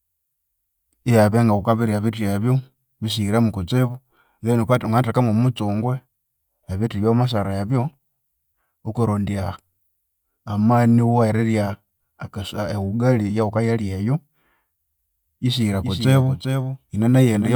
iwabya nga wukabirya ebithi ebyo bisihiremu kutsibu then wuka wamathekamu omutsungwe ebithi ebyawamasara ebyo wukarondya amani werirya akasa eugali eyawukayalya eyo yisihire kutsibu. Yine neyindi